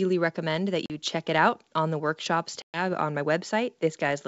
recommend that check it out on the workshops tab on my website,